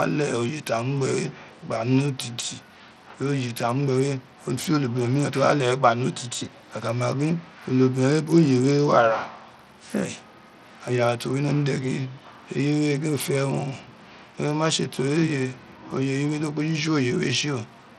leghe oye fa mu gbe we gba ne otifi gin oye ta ma gbe ne ofe onobiren miren ta wa leghe gba ne otifi, a ka ma gin onobiren we biri oye we wo ara aya ro to wi iloli de gin wéé fe wun gin oma tse teri oye eyi we do kpejọ ju oye we tsi o